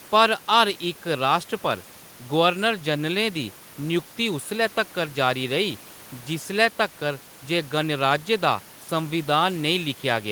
पर हर इक राश्ट्र पर गवर्नर-जनरलें दी नियुक्ति उसलै तक्कर जारी रेही, जिसलै तक्कर जे गणराज्य दा संविधान नेईं लिखेआ